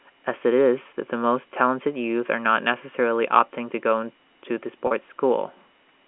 as IT is the most talented youth are not necessarily opting to go to the sports school